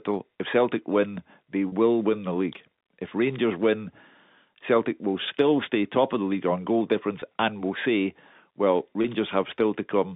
If Celtic win, they will win the league. If Rangers win, Celtic will still stay top of the league on goal difference and will say, well, Rangers have still to come